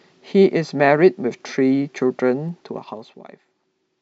he is married with three children to a housewife